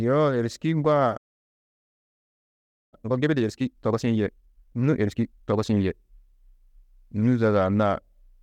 Yoo êriski ŋgoo-ã, ŋgo gibi di êriski togusĩ yê nû êriski togusĩ yê nû zaga anna-ã